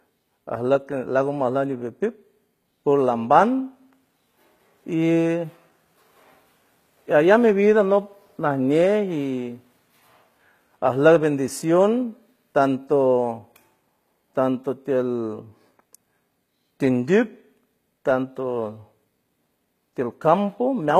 ajleck lagu majlack ñijujtuck por lamban y allam mi vida anok, najñe y ajleck bandicion, tanto tanto tiel tindück, tanto tiel campo,